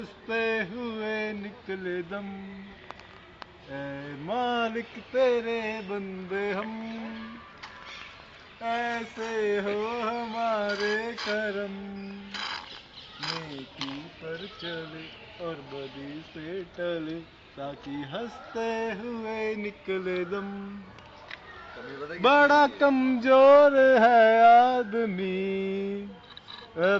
हंसते हुए निकले दम ए मालिक तेरे बंदे हम ऐसे हो हमारे करम नेकी पर चले और बदी से टले ताकि हंसते हुए निकले दम बड़ा कमजोर है आदमी